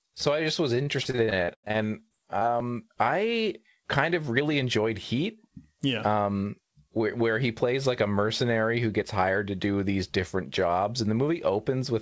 so I just was interested in it and um, I kind of really enjoyed Heat. Yeah. Um, where, where he plays like a mercenary who gets hired to do these different jobs. And the movie opens with